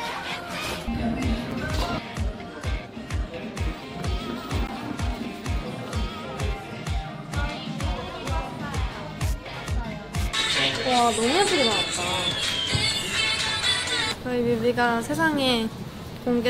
와 너무 예쁘게 나왔다. 저희 뮤비가 세상에